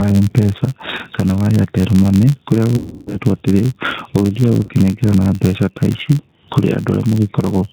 Mpesa, kana wa Airtel money, kũrĩa gũgĩkoretũo atĩ rĩu, ũgĩthiaga ũgakĩnengerana mbeca ta ici, kũrĩ andũ arĩa magĩkoragũo,